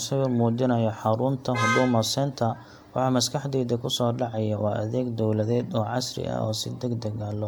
sawir muujinaya xarunta Huduma Centre, waxa maskaxdayda kusoo dhacaya waa adeeg dawladeed oo casri ah oo si degdeg ah